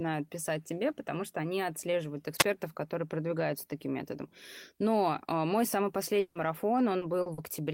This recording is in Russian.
начинают писать тебе, потому что они отслеживают экспертов, которые продвигаются таким методом. Но а, мой самый последний марафон, он был в октябре,